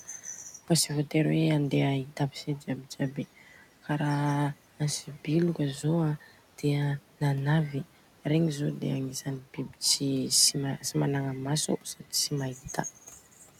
fa tsy voatery hoe handeha hahita aby si jiabijiaby. Kara antsibiloka zô, dia a nanavy. Regny zô dia agnisany biby tsy manamaso sady tsy mahita.